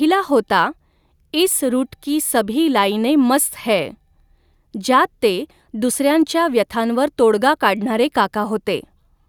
पहिला होता इस रूट की सभी लाईने मस्त हैं ज्यात ते दुसऱ्यांच्या व्यथांवर तोडगा काढणारे काका होते.